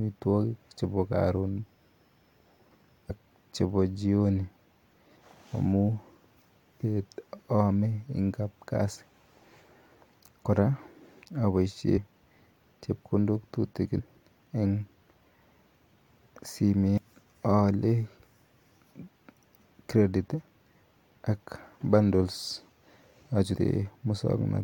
amitwagiik chebo karoon ak chebo jioni amuun aame en kapkazi kora aboisheen chepkondook tutukiin eng simeet aale [credit] ii ak [bundles] achutee musangnatet